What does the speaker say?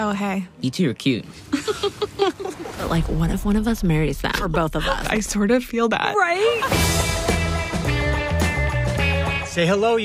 Oh, hey. You two are cute. but, like, what if one of us marries them? Or both of us? I sort of feel that. Right? Say hello, you